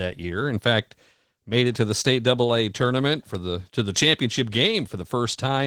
that year. In fact, made it to the state double A tournament for the to the championship game for the first time